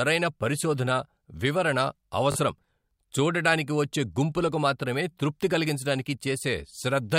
సరైన పరిశోధన, వివరణ అవసరం, చూడటానికి వచ్చే గుంపులకు మాత్రమే తృప్తి కలిగించటానికి చేసే శ్రద్ధలేని